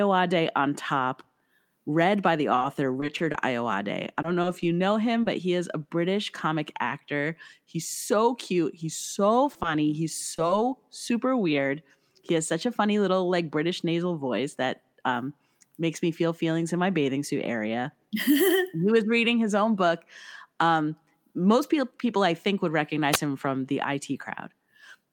Ayoade on Top, read by the author Richard Ayoade. I don't know if you know him, but he is a British comic actor. He's so cute. He's so funny. He's so super weird. He has such a funny little like British nasal voice that um, makes me feel feelings in my bathing suit area. he was reading his own book. Um, most people, people I think would recognize him from the IT crowd,